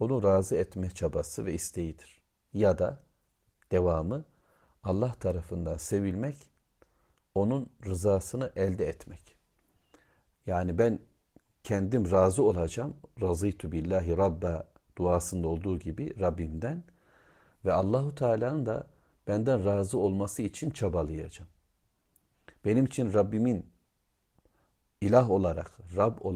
onu razı etme çabası ve isteğidir. Ya da devamı Allah tarafından sevilmek onun rızasını elde etmek. Yani ben kendim razı olacağım. Razıytu billahi rabba duasında olduğu gibi Rabbimden ve Allahu Teala'nın da benden razı olması için çabalayacağım. Benim için Rabbimin ilah olarak, Rab